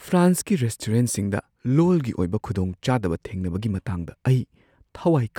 ꯐ꯭ꯔꯥꯟꯁꯀꯤ ꯔꯦꯁꯇꯨꯔꯦꯟꯠꯁꯤꯡꯗ ꯂꯣꯜꯒꯤ ꯑꯣꯏꯕ ꯈꯨꯗꯣꯡꯆꯥꯗꯕ ꯊꯦꯡꯅꯕꯒꯤ ꯃꯇꯥꯡꯗ ꯑꯩ ꯊꯋꯥꯏ